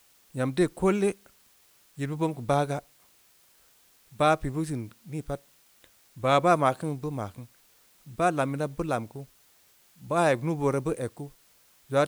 nyam dey koole, yid beu bom keu bah gaa. bah pii beu seun nii pat, baa ba ma kin beu maa keun. baa lam ina beu lam kuu, baa eg nuubooraa, beu eg kuu. zong aah